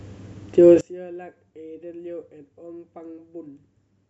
Teo Ser Luck Adrin Loi and Ong Pang Boon